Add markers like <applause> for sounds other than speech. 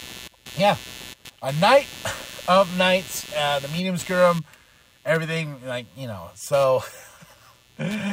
yeah, a night <laughs> of nights, uh, the medium scurum, everything like you know. So. <laughs>